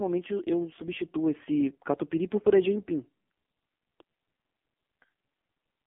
normalmente eu substituo esse catupiry por purê de aipim.